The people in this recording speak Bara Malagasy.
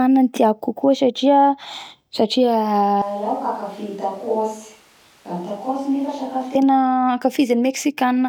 tiako kokoa satria satria iaho makafy tacos da ny tacos nefa sakafo tena akafiziny mexicane